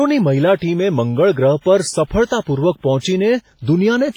મહિલા ટીમે મંગળ ગ્રહ પર સફળતાપૂર્વક પહોંચીને દુનિયાને